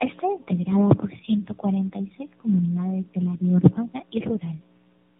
Está integrada por ciento cuarenta y seis comunidades del área urbana y rural.